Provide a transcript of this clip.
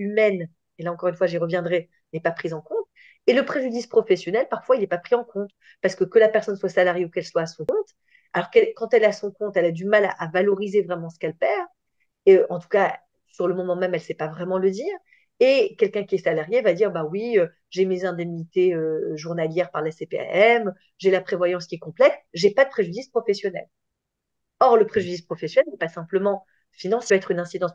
humaine, et là encore une fois, j'y reviendrai, n'est pas prise en compte. Et le préjudice professionnel, parfois, il n'est pas pris en compte. Parce que que la personne soit salariée ou qu'elle soit compte, alors quand elle est à son compte, elle a du mal à valoriser vraiment ce qu'elle perd et euh, en tout cas, sur le moment même, elle ne sait pas vraiment le dire. Et quelqu'un qui est salarié va dire, bah oui, euh, j'ai mes indemnités euh, journalières par la CPAM, j'ai la prévoyance qui est complète, j'ai pas de préjudice professionnel. Or, le préjudice professionnel n'est pas simplement financier, peut être une incidence